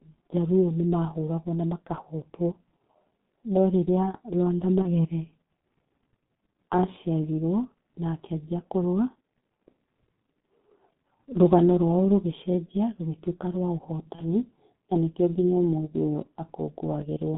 njaluo nĩ mahũragwo na makahotwo no rĩrĩa Lwanda Magere aciarirwo na akĩanjia kũrũa rũgano rwao rũgĩcenjia rũgĩtuĩka rwa ũhotani na nĩkĩo nginya ũmũthĩ ũyũ akũngũagĩrwo.